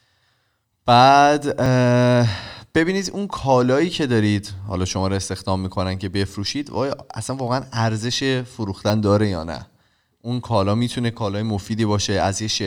بعد ببینید اون کالایی که دارید حالا شما رو استخدام میکنن که بفروشید وای اصلا واقعا ارزش فروختن داره یا نه اون کالا میتونه کالای مفیدی باشه از یه